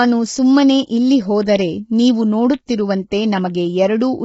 ನಾನು ಸುಮ್ಮನೆ ಇಲ್ಲಿ ಹೋದರೆ ನೀವು ನೋಡುತ್ತಿರುವಂತೆ ನಮಗೆ ಎರಡೂ